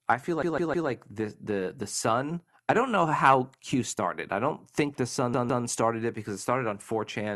I feel like the the the son. I don't know how Q started. I don't think the son started it because it started on 4chan